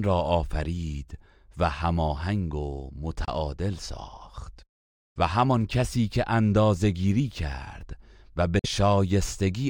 را آفرید و هماهنگ و متعادل ساخت و همان کسی که اندازگیری کرد و به شایستگی